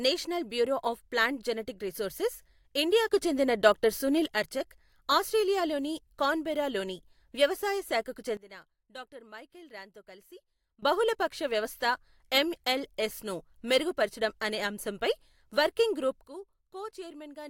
national bureau of plant genetic resources, ఇండియాకు చెందిన doctor Sunil Archak, ఆస్ట్రేలియాలోని కాన్ బెర్రా లోని వ్యవసాయ శాఖకు చెందిన డాక్టర్ మైఖేల్ ర్యాన్ తో కలిసి బహుళపక్ష వ్యవస్థ ఎంఎల్ఎస్ ను మెరుగుపరచడం అనే అంశంపై వర్కింగ్ గ్రూప్ కు కో ఛైర్మెన్ గా